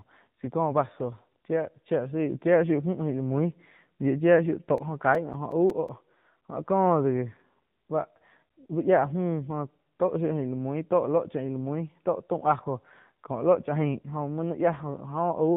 tsai có vaso chia yia la seih chiah shiu mü ain la mui mi yoih chía shiu tó caih naum auh oh jó áh ko do gi báh uh yáh mü jóh tóh shiu ain la mui tóh lo cháh ain la mui tóh taum ajo ko lo cha ain jo muoh naih yiah jo áh jo auh